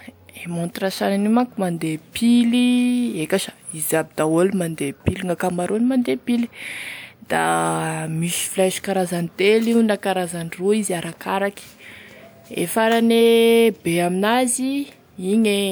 e montre sanany io manko mandeha pily eka sha izy aby daoly mandeha pile gn'ankamaroany mande pily da misy flèche karazany telo io na misy karazany roy io arakaraky: e farane be amin'azy igne